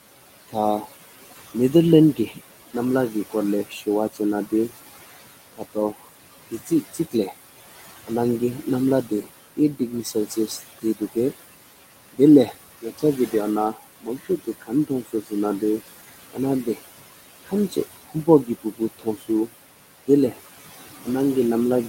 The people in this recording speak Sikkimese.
ཐནེ་ དང་ ཨིད ནནེ་ ཧིགོ། བོཡ་དེ། ཆོ་ས མི་། དེ་། ཐ་དེ། རེ་བསྒྲགས་བཞི་སྡོམ་གྱི་བེཡ། གཞིཔོས། ཐ་ལ་ཅན་ལ་དྲེས་ཙַད་བེཡ། དེ་བཅད་གཏམ་ས་གིས་གྲབཿ རྒྱུ་ཆོས་ཡི་། ཐ་ད། མཛོད་པའི་ཤི་ར་དེ། དྲི་འོག་གསར་མཐེལ་བཏིུ་། དུས་ཚོད་ནས་གཞབེས་ཚེ་དེ་ནས། དེ་བ་ས་ཡི་དེ་ནོ། དང་། རྒྱབ་ཚང་ཅེ་བྱེ་ ཤི་གྲར། དཀར་བབ་ཡོངས་གྱི་དོ། མི་བིསྒྲེ་ཚ་བི་རི། དེ་ནམ་བྱེཝ་ཚིགས། འགྲུན་ཤིང་དོ། ཚིག་གཅོསོ་ལུ་ཤེག་ས་དེ། གཟི་སྡེས་ཚེ་གར་བསྒྲིགས་གནོན་གཏོགས་དང་འདོགས་གྱིས་དེ། ཕེར་གྲོལ་ཁྲིའི་དོ། ལི།